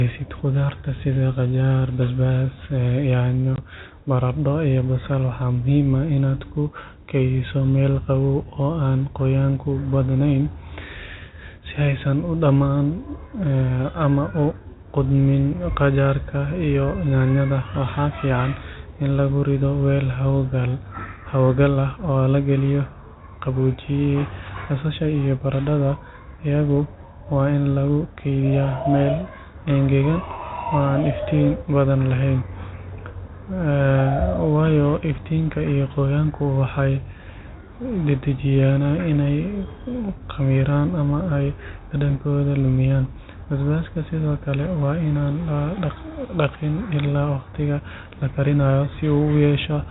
khudaarta sida qajaar basbaas yaanyo baradho iyo basal waxaa muhiim ah inaad ku keydiso meel qabow oo aan qoyaanku badnayn si aysan u dhammaan ama u qudhmin qajaarka iyo yaanyada waxaa fiican in lagu rido weel hawo gal ah oo la galiyo qaboojiye basasha iyo baradhada iyagu waa in lagu kaydiyaa meel engegan oo aan iftiin badan lahayn waayo iftiinka iyo qoyaanku waxay dedejiyaan inay khamiiraan ama ay dhadhankooda lumiyaan basbaaska sidoo kale waa in aan la dhaqiin ilaa waqtiga la karinayo si uu u yeesho